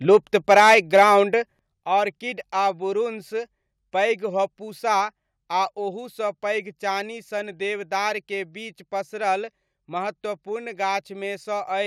लुप्तप्राय ground orchid आ बुरुन्श, पैघ हपुषा आ ओहुसँ पैघ चानी सन देवदारके बीच पसरल महत्वपूर्ण गाछमे सँ